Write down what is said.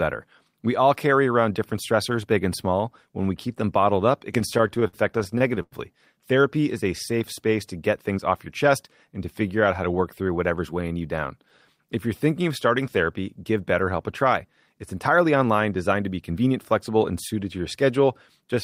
better. We all carry around different stressors, big and small. When we keep them bottled up, it can start to affect us negatively. Therapy is a safe space to get things off your chest and to figure out how to work through whatever's weighing you down. If you're thinking of starting therapy, give BetterHelp a try. It's entirely online, designed to be convenient, flexible, and suited to your schedule. Just